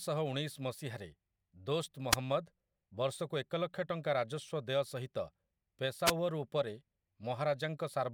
ଅଠରଶହଉଣେଇଶ ମସିହାରେ, ଦୋସ୍ତ୍ ମହମ୍ମଦ୍, ବର୍ଷକୁ ଏକ ଲକ୍ଷ ଟଙ୍କା ରାଜସ୍ୱ ଦେୟ ସହିତ, ପେଶାୱର୍ ଉପରେ ମହାରାଜାଙ୍କ